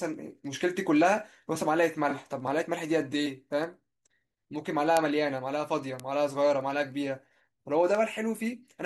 مثلا مشكلتي كلها مثلا معلقه ملح طب معلقه ملح دي قد ايه فاهم ممكن معلقه مليانه معلقه فاضيه معلقه صغيره معلقه كبيره فلو هو ده بقى الحلو فيه انا